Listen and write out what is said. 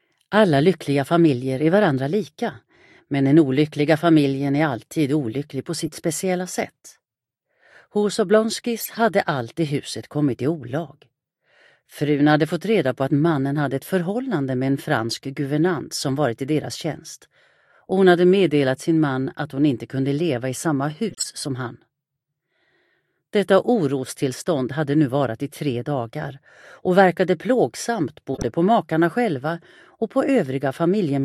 Alla lyckliga familjer är varandra lika, men den olyckliga familjen är alltid olycklig på sitt speciella sätt. Hos Oblonskis hade allt i huset kommit i olag. Frun hade fått reda på att mannen hade ett förhållande med en fransk guvernant som varit i deras tjänst och hon hade meddelat sin man att hon inte kunde leva i samma hus som han. Detta orostillstånd hade nu varat i tre dagar och verkade plågsamt både på makarna själva och på övriga